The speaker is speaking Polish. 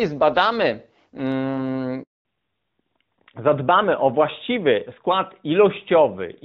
zbadamy, mm, zadbamy o właściwy skład ilościowy